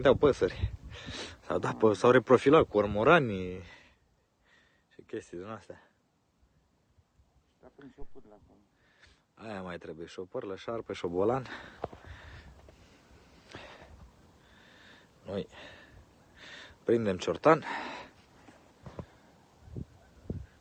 păsări. S-au, dat, s-au reprofilat cormoranii și chestii din astea. Dar prin șopuri la acolo. Aia mai trebuie și o părlă, șarpe și o bolan. Noi prindem ciortan.